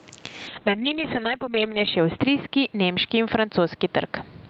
Med njimi so najpomembnejši avstrijski, nemški in francoski trg.